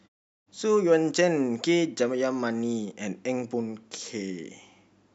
Xu Yuan Zhen K Jayamani and Eng Boh Kee